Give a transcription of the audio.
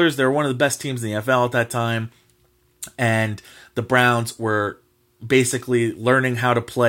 they're one of the best teams in the NFL at that time. And the Browns were basically learning how to play